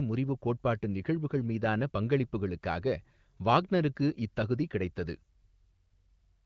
முறிவு கோட்பாட்டு நிகழ்வுகள் மீதான பங்களிப்புகளுக்காக வாக்னருக்கு இத்தகுதி கிடைத்தது.